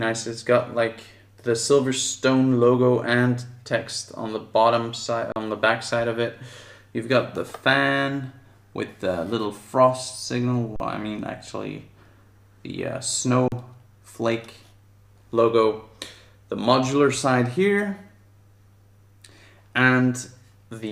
nice. It's got like the Silverstone logo and text on the bottom side, on the back side of it. You've got the fan with the little frost signal. Well, I mean, actually, the uh, snowflake logo, the modular side here, and the